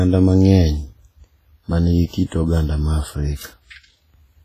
oganda mang’eny ma nigi kit oganda ma Afrika,